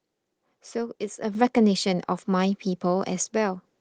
so it's a recognition of my people as well